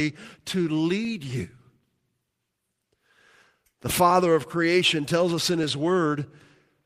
to lead you. The Father of creation tells us in His Word